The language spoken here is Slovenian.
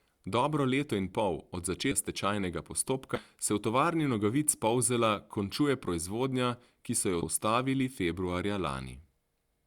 Dobro leto in pol od začetka stečajnega postopka se v Tovarni nogavic Polzela končuje proizvodnja, ki so jo vzpostavili februarja lani.